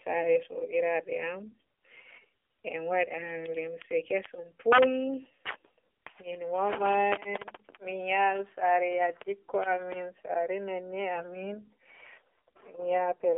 saare soobirabe am, en waadan limse kesum pol, min wooman, min ya saare yadikko am, saare nenne amin, min yah